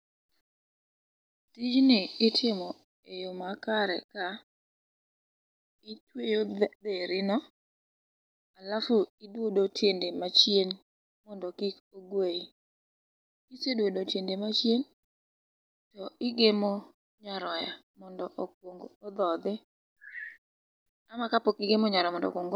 Tijni itimo e yo makare ka itweyo dherino, alafu idwodo tiende machien mondo kik ogweyi. kisedwodo tiende machien, to igemo nyaroya mondo okwong odhodhi, ama kapok igemo nyaroya mondo okwong